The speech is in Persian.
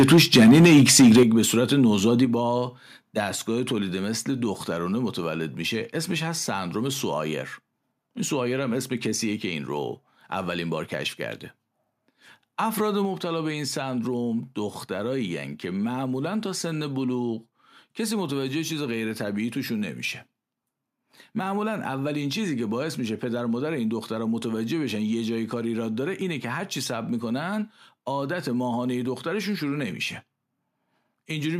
توش جنین ایکس به صورت نوزادی با دستگاه تولید مثل دخترانه متولد میشه اسمش هست سندروم سوایر این سوایر هم اسم کسیه که این رو اولین بار کشف کرده افراد مبتلا به این سندروم دخترایی که معمولا تا سن بلوغ کسی متوجه چیز غیر طبیعی توشون نمیشه معمولا اولین چیزی که باعث میشه پدر و مادر این دختر متوجه بشن یه جای کاری ایراد داره اینه که هر چی سب میکنن عادت ماهانه دخترشون شروع نمیشه اینجوری